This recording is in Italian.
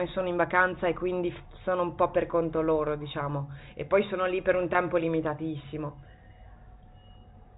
sono in vacanza e quindi f- sono un po' per conto loro, diciamo, e poi sono lì per un tempo limitatissimo.